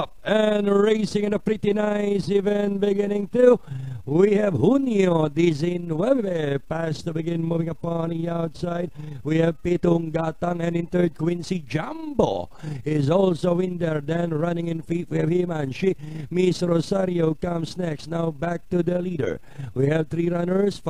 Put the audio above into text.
up and racing in a pretty nice event beginning to we have Junio Dizinueve. past to begin moving on the outside. We have Pitong Gatang and in third Quincy Jambo is also in there. Then running in fifth we have him and she. Miss Rosario comes next. Now back to the leader. We have three runners